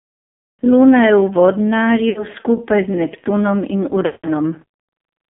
Luna je v vodnarju, skupaj z Neptunom in Uranom.